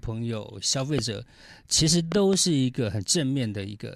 朋友、消费者，其实都是一个很正面的一个